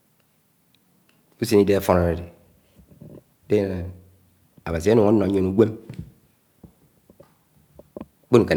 usen ideh áfo̱n áde̱de n̄dién awasi anun ano yien ugwem nkṕo̱n nkáńa